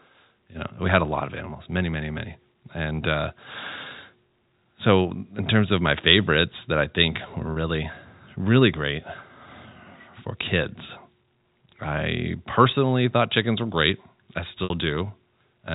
you know, we had a lot of animals, many, many, many. And uh, so, in terms of my favorites that I think were really, really great, for kids. I personally thought chickens were great. I still do.